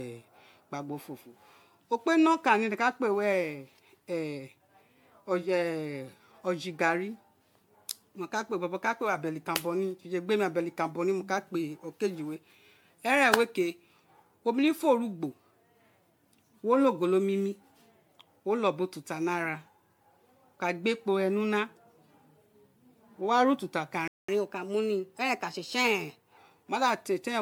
igbagba ofofo o kpé ne okan ti ene ka wun óje garri bobo ka kpe wun ka beli ikanranbo mi obeli ikanranbo ni mo kpe okeji wé erenwé ké wo némi fo orugbo wó lo ogolo mumi lo biri ututa ni ara wo ka gbé ékpo re ni una wo wa re ututa ọkan ni wo ka mu eren ka sé wo mada té eren